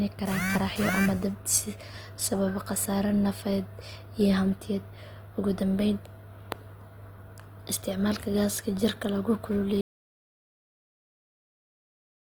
karaan qaraxyo ama dab sababa khasaare nafeed iyo hantiyeed. Ugu dambayn isticmaalka gaaska jirka lagu kululeeyo